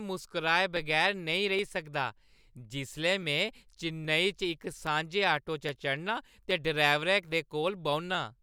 मुस्कराए बगैर नेईं रेही सकदा जिसलै में चेन्नई च इक सांझे आटो च चढ़नां ते ड्राइवरै दे कोल बौह्‌न्नां।